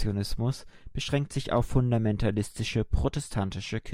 beschränkt sich auf fundamentalistische protestantische